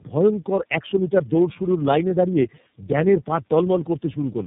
ভয়ঙ্কর একশো মিটার দৌড় শুরুর লাইনে দাঁড়িয়ে ড্যানের পা টলমল করতে শুরু করলো।